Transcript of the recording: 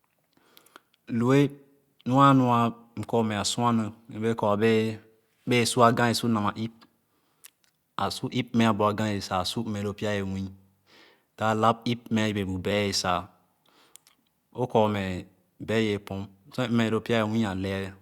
lueh nua a nua i korme a sua nu bèè su a gan su nama ip a su ip mme bu again sa su mme loo pya ye nunii a lap ip mme bu bɛɛ sa o kor mɛ bɛɛ yɛ apu sor a mme loo pya yenwii a lɛɛ